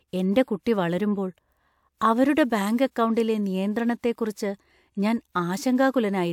എന്‍റെ കുട്ടി വളരുമ്പോൾ അവരുടെ ബാങ്ക് അക്കൗണ്ടിലെ നിയന്ത്രണത്തെക്കുറിച്ച് ഞാൻ ആശങ്കാകുലനായിരുന്നു.